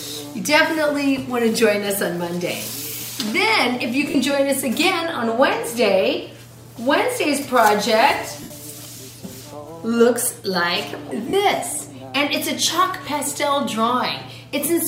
you definitely want to join us on Monday. Then, if you can join us again on Wednesday, Wednesday's project looks like this. And it's a chalk pastel drawing. It's